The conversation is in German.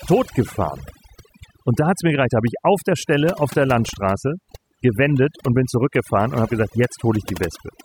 tot gefahren. Und da hat es mir gereicht, da habe ich auf der Stelle, auf der Landstraße gewendet und bin zurückgefahren und habe gesagt, jetzt hole ich die Wespe.